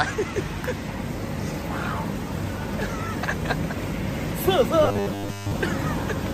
涩涩的，